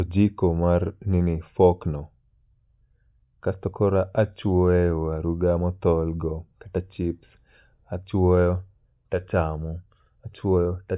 ojiko mar fork no. Kasto koro achwoyo e waru ga mothol go kata chips. Achwoyo tachamo, achwoyo